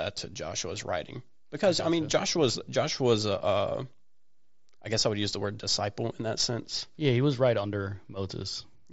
that to Joshua's writing because I, I mean so. Joshua's Joshua's a, a, I guess I would use the word disciple in that sense. Yeah, he was right under Moses.